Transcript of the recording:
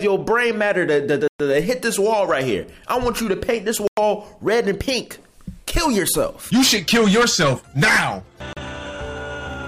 your brain matter to, to, to, to hit this wall right here. I want you to paint this wall red and pink. Kill yourself. You should kill yourself now. Oh,